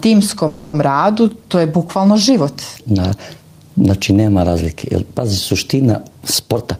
timskom radu, to je bukvalno život. Da, znači nema razlike. Pazi, suština sporta